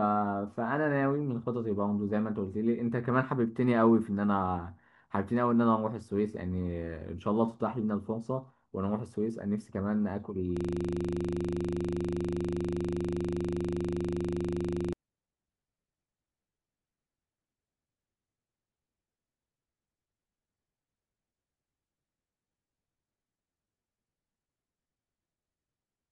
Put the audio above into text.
فانا ناوي من خططي برضه زي ما انت قلت لي انت كمان حببتني قوي في ان انا حببتني قوي ان انا اروح السويس يعني ان شاء الله تتاح لنا الفرصة وانا اروح السويس انا نفسي كمان اكل